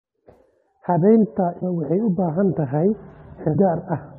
Habaynta lo'da waxay u baahan tahay xirfado gaar ah.